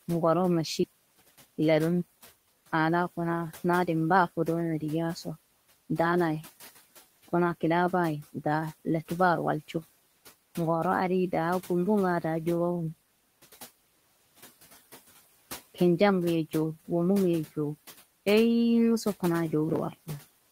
nguro maši lenum aa laa kuna nadin baa kudunna diyaso dalayi kuna kilia baayi daa lettu baaro walcu, nguro adiyi daa gumbunga daa jowowuno, kincangu ye jowu, gumbungu ye jowu eyiyinguso kuna jowuro walkuno,